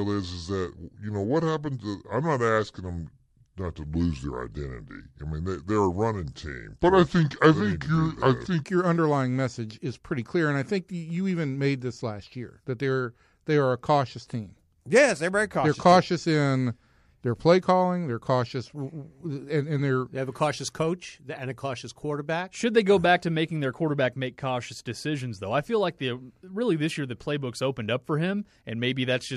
is is that you know what happened to. I'm not asking them not to lose their identity. I mean, they, are a running team. But I think I think your I think your underlying message is pretty clear, and I think you even made this last year that they're they are a cautious team. Yes, they're very cautious. They're cautious in their play calling. They're cautious, and, and they're they have a cautious coach and a cautious quarterback. Should they go back to making their quarterback make cautious decisions, though? I feel like the really this year the playbooks opened up for him, and maybe that's just